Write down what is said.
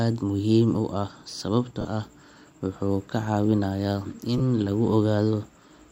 aad muhiim u ah sababtoo ah wuxuu kaa caawinayaa in lagu ogaado